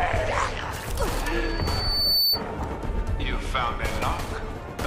found a lock,